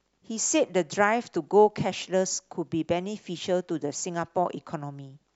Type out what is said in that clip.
he said the drive to go cashless could be beneficial to the Singapore economy